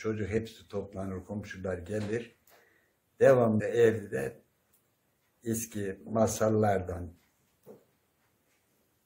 çocuk hepsi toplanır komşular gelir. Devamlı evde eski masallardan